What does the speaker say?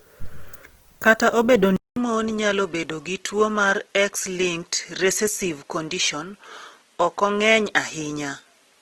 Kata obedo ni mon nyalo bedo gi tuwo mar X-linked recessive condition, okong'eny ahinya.